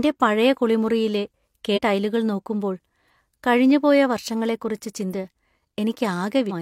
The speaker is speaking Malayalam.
പഴയ കുളിമുറിയിലെ ടൈലുകൾ നോക്കുമ്പോൾ, കഴിഞ്ഞുപോയ വർഷങ്ങളെക്കുറിച്ച് ചിന്തിച്ച് എനിക്ക് ആക